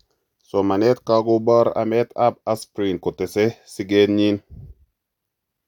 Somaneet kookokobor ameet ab asprin kotese sikeeetnyin